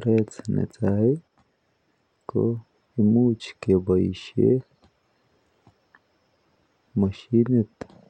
oret netai ko imuch kepoishe moshinit